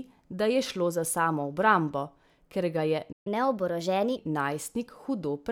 da je šlo za samoobrambo, ker ga je neoboroženi najstnik hudo